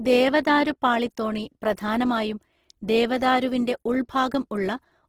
ദേവദാരുപ്പാളിത്തോണി പ്രധാനമായും ദേവദാരുവിന്‍റെ ഉള്‍ഭാഗം ഉള്ള